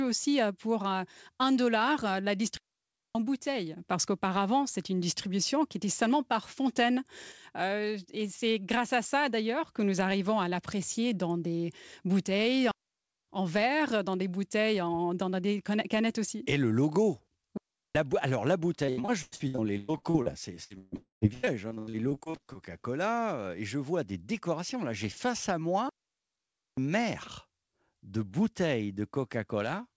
aussi euh, pour un dollar la distribution en bouteille, parce qu'auparavant, c'est une distribution qui était seulement par fontaine. Euh, et c'est grâce à ça, d'ailleurs, que nous arrivons à l'apprécier dans des bouteilles verre, dans des bouteilles, dans des canettes aussi. Et le logo alors la bouteille, moi je suis dans les locaux, là, c'est mon privilège, hein, dans les locaux de Coca-Cola, euh, et je vois des décorations. Là, j'ai face à moi mer de bouteilles de Coca-Cola.